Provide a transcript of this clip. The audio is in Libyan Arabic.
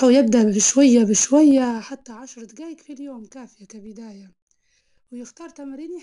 يبدأ شوية شوية حتى عشر دجايج في اليوم سادات، ويختار تمارين هو